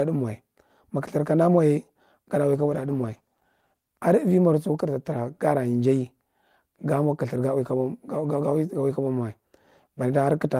thu’mwa ma khhur kanda moye gada uwi tha kabora thumwa dali uvi madiso kaga tatra galajay ga mo kuthu gagamoga uwi kobonnah balanta her kaga